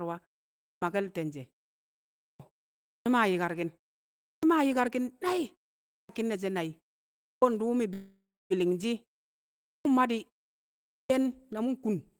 makke̱l te̱nje̱ maa yi̱karki̱n, maa yi̱karki̱n nai̱. Yi̱karki̱n ne̱ she̱ nai̱, mbwe̱ndu̱ wu̱ mi̱ bi̱li̱ng shi̱, mu̱ mma di̱, di̱ye̱n na mu̱ nkun